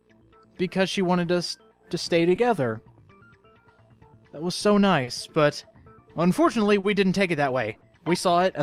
because she wanted us to stay together. That was so nice, but unfortunately, we didn't take it that way. We saw it as